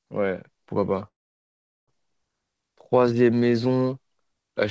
Ouais, pourquoi pas. Troisième maison. euh,